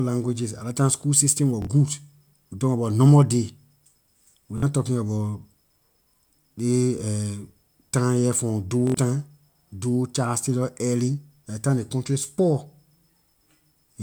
languages at dah time school system wor good we talking abor normal day we nah talking about ley time here from doe time, doe charles taylor ellen dah ley time ley country spoil,